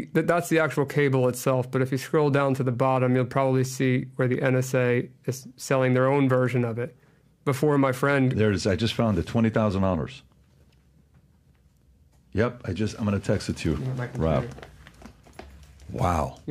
that that's the actual cable itself. But if you scroll down to the bottom, you'll probably see where the NSA is selling their own version of it. Before my friend, there it is. I just found the twenty thousand dollars. Yep, I just I'm gonna text it to you, Rob. Wow.